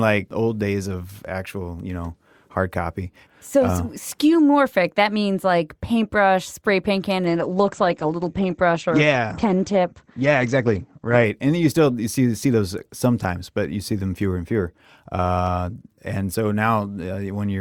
like old days of actual, you know, hard copy. So uh, skeuomorphic, that means like paintbrush, spray paint can, and it looks like a little paintbrush or yeah. pen tip. Yeah, exactly. Right. And you still you see see those sometimes, but you see them fewer and fewer. Uh, and so now uh, when you're